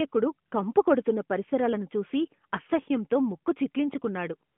నాయకుడు కంపు కొడుతున్న పరిసరాలను చూసి అసహ్యంతో ముక్కు చిట్లించుకున్నాడు.